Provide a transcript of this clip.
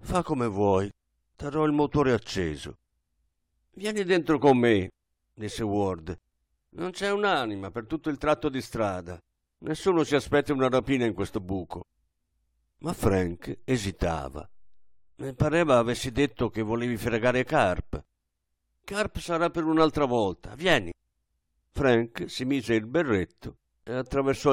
Fa come vuoi, darò il motore acceso. Vieni dentro con me, disse Ward. Non c'è un'anima per tutto il tratto di strada. Nessuno si aspetta una rapina in questo buco. Ma Frank esitava. Mi pareva avessi detto che volevi fregare Carp. Carp sarà per un'altra volta, vieni. Frank si mise il berretto e attraversò